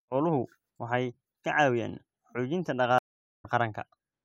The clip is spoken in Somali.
Xooluhu waxay ka caawiyaan xoojinta dhaqaalaha qaranka.